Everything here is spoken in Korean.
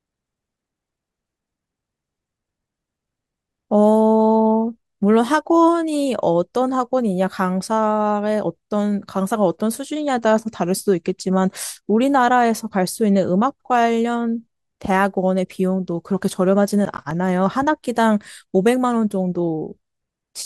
어, 물론 학원이 어떤 학원이냐, 강사의 어떤, 강사가 어떤 수준이냐에 따라서 다를 수도 있겠지만, 우리나라에서 갈 수 있는 음악 관련 대학원의 비용도 그렇게 저렴하지는 않아요. 한 학기당 500만 원 정도